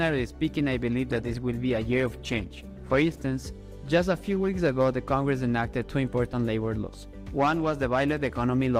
Generally speaking, I believe that this will be a year of change. For instance, just a few weeks ago, the Congress enacted two important labor laws. One was the Violet Economy Law